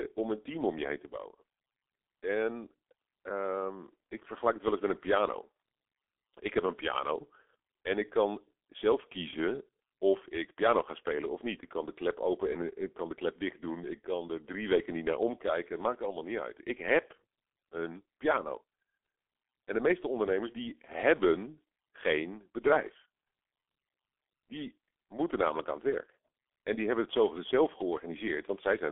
om een team om je heen te bouwen. En Ehm, ik vergelijk het wel eens met een piano. Ik heb een piano en ik kan zelf kiezen of ik piano ga spelen of niet. Ik kan de klep open en eh, ik kan de klep dicht doen. Ik kan er drie weken niet naar omkijken. Maakt allemaal niet uit. Ik heb een piano. En de meeste ondernemers die hebben geen bedrijf. Die moeten namelijk aan het werk. En die hebben het zo zelf georganiseerd, want zij zijn